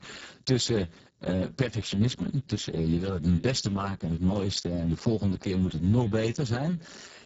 tussen... Eh, perfectionisme, tussen eh, je wil het het beste maken en het mooiste en de volgende keer moet het nog beter zijn.